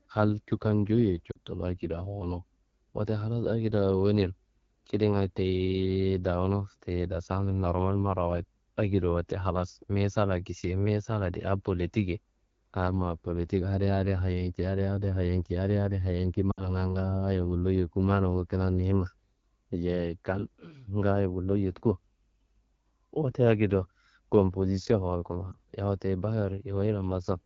hal cu kan jowuye jotulu awowuno. Wote halas akedo awowuneian kidanga teyiyiyi dawuno, ti dasan normal marawayid akediro, wote halas me sallaro kisiye. Me salladi a polotike a ma polotik adiyi adi hayinci, adiyi adi hayinci, adiyi adi hayinci mananga ngaayo gullu yuku. Manangu kina mihimma yeyi kan ngaayo gullu yoduku, wote akedo composision walkuno